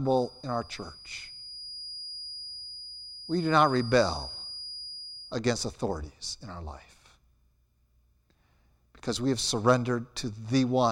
in our church. We do not rebel against authorities in our life because we have surrendered to the one